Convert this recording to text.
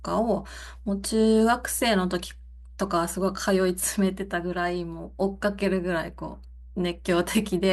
かを、もう中学生の時とかはすごい通い詰めてたぐらい、もう追っかけるぐらいこう、熱狂的で、